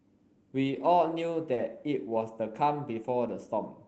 we all knew that it was the calm before the storm